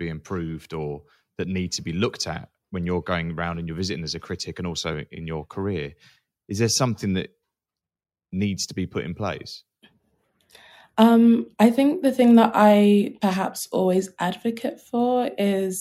be improved or that need to be looked at when you're going around and you're visiting as a critic and also in your career? Is there something that needs to be put in place? Um, I think the thing that I perhaps always advocate for is